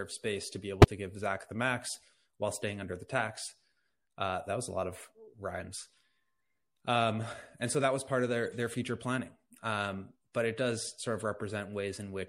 space to be able to give Zach the max while staying under the tax. Uh, that was a lot of rhymes. Um, and so that was part of their their future planning. Um, but it does sort of represent ways in